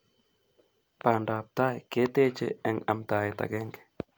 Pandaptai ke teche eng amtaet akenge